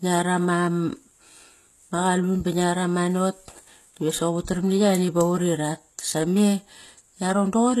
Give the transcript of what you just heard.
Ngiar ama qalun, ba ngiar ama not qop sop utaram na yani va uri rat. Same yarong doqori,